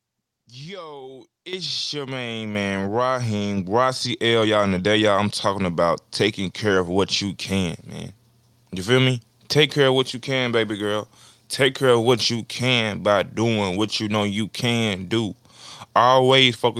Yo, it's your main man, Raheem, Rossi L. Y'all, and today, y'all, I'm talking about taking care of what you can, man. You feel me? Take care of what you can, baby girl. Take care of what you can by doing what you know you can do. Always focusing